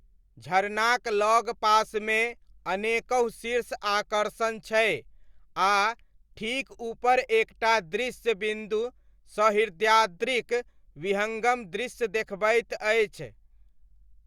झरनाक लगपासमे अनेकहु शीर्ष आकर्षण छै आ ठीक ऊपर एक टा दृश्य बिन्दु सह्याद्रिक विहङ्गम दृश्य देखबैत अछि।